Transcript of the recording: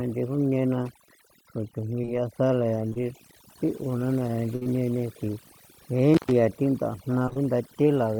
nch'i gu nena xro chujni yaa sala yaa nchi jiuna na nchi ne nia niji ien nthia thi ndajna binda thela